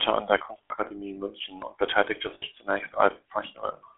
an der Kunstakademie München und betätigte sich zunächst als Zeichnerin.